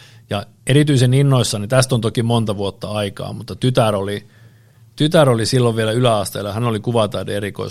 Ja erityisen innoissani, tästä on toki monta vuotta aikaa, mutta tytär oli, tytär oli silloin vielä yläasteella, hän oli kuvataiden